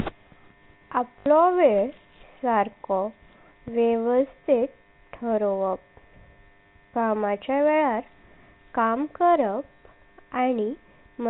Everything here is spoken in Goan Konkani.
आपलो वेळ सारको व्यवस्थित ठरोवप कामाचा वेळार काम करप आनी